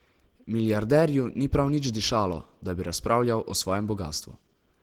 Milijarderju ni prav nič dišalo, da bi razpravljal o svojem bogastvu.